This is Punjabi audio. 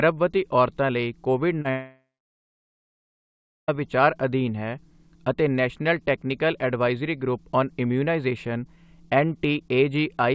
ਗਰਭਵਤੀ ਔਰਤਾਂ ਲਈ ਕੋਵਿਡ ਵਿਚਾਰ ਅਧੀਨ ਹੈ ਅਤੇ national technical advisory group on immunization N T A G I